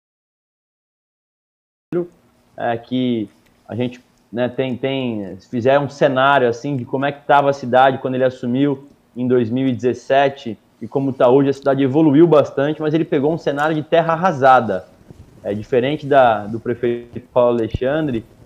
Pedro, é, que a gente né, tem, tem, fizer um cenário assim de como é que estava a cidade quando ele assumiu em 2017 e como está hoje, a cidade evoluiu bastante, mas ele pegou um cenário de terra arrasada. É diferente da, do prefeito Paulo Alexandre.